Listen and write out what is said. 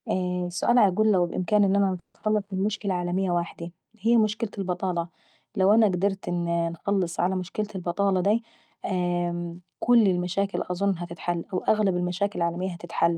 السؤال عيقول لو بإمكاني اني نتخلص من مشكلة واحدة، هي مشكلة البطالة. لو انا قدرت ان انا نخلص على مشكلة البطالة داي كل المشاكل اظن هتتحل واغلب المشاكل هتتحل.